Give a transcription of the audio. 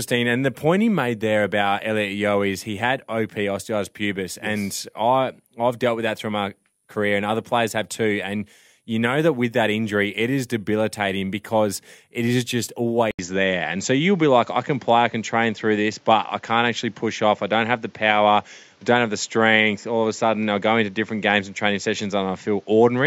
interesting, and the point he made there about Elliot Yeo is he had OP osteitis pubis, yes. and I I've dealt with that through my career, and other players have too, and you know that with that injury, it is debilitating because it is just always there. And so you'll be like, I can play, I can train through this, but I can't actually push off. I don't have the power. I don't have the strength. All of a sudden, I go into different games and training sessions and I feel ordinary.